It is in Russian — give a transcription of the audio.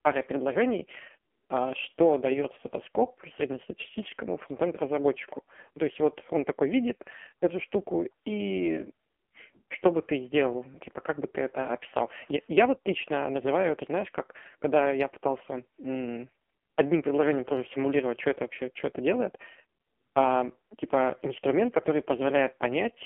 парой предложений, а, что дает статоскоп среднестатистическому фронтенд-разработчику. То есть вот он такой видит эту штуку, и что бы ты сделал, типа, как бы ты это описал. Я, я вот лично называю это, знаешь, как когда я пытался одним предложением тоже симулировать, что это вообще, что это делает, а, типа инструмент, который позволяет понять,